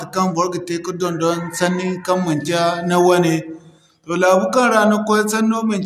matekaŋ bor ga te ka dondon sanni kaŋ manci ni wane. Toh laabu kaŋ ra ni koy sanno manci